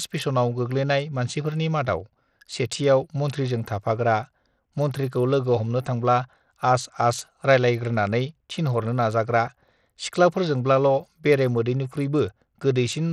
सासपिसनआव गोग्लैनाय मानसिफोरनि मादाव सेथियाव मन्थ्रीजों थाफाग्रा मन्थ्रीखौ लोगो हमनो थांब्ला आस आस रायलायग्रोनानै थिनहरनो नाजाग्रा सिख्लाफोरजोंब्लालो बेरे मोदैनिख्रुइबो गोदैसिन